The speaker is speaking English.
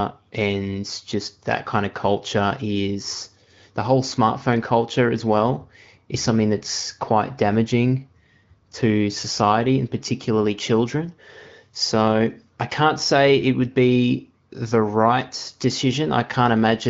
and just that kind of culture is the whole smartphone culture as well is something that's quite damaging to society and particularly children. So I can't say it would be the right decision. I can't imagine